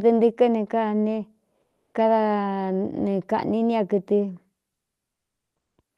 dɨɨ ntɨkɨ́ ne kane kádanɨɨkaꞌni nia kɨtɨ